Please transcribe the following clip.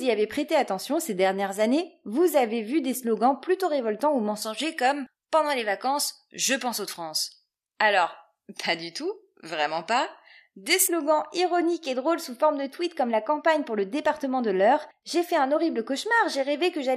y avez prêté attention ces dernières années, vous avez vu des slogans plutôt révoltants ou mensongers comme Pendant les vacances, je pense aux de France. Alors, pas du tout, vraiment pas. Des slogans ironiques et drôles sous forme de tweets comme la campagne pour le département de l'Eure, j'ai fait un horrible cauchemar, j'ai rêvé que j'allais